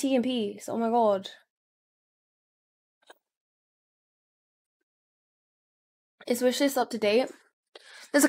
tea in peace. Oh my god. Is wishlist up to date? There's a